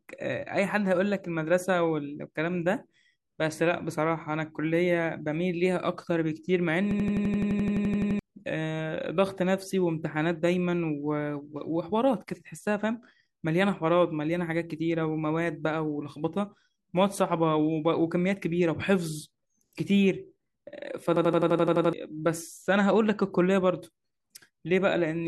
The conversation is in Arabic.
آه، اي حد هيقول لك المدرسه والكلام ده بس لا بصراحه انا الكليه بميل ليها اكتر بكتير مع ان آه، ضغط نفسي وامتحانات دايما و- و- وحوارات كده تحسها فاهم مليانه حوارات مليانه حاجات كتيره ومواد بقى ولخبطه مواد صعبه وب- وكميات كبيره وحفظ كتير آه، فده بس انا هقول لك الكليه برضو ليه بقى لاني